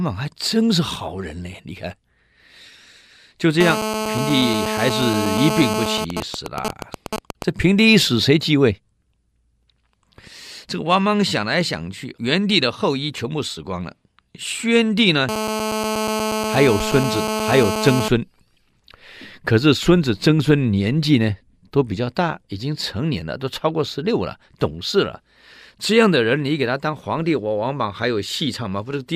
莽还真是好人呢。你看，就这样，平帝还是一病不起，死了。这平帝一死，谁继位？这个王莽想来想去，元帝的后裔全部死光了。宣帝呢，还有孙子，还有曾孙。可是孙子、曾孙年纪呢都比较大，已经成年了，都超过十六了，懂事了。这样的人，你给他当皇帝，我王莽还有戏唱吗？不是第